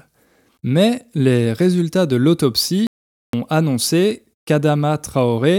Mais les résultats de l'autopsie ont annoncé qu'Adama Traoré